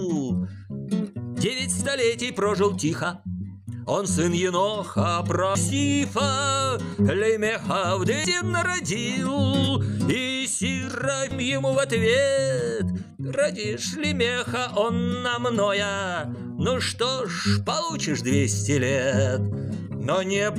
Девять столетий прожил тихо, он сын Еноха, а правнук Сифа, Лемеха в Дестин народил. И Серафим ему в ответ, Родишь Лемеха, он на мноя, Ну что ж, получишь двести лет. Но не